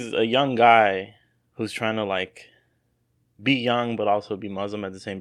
a young guy who's trying to like be young but also be Muslim at the same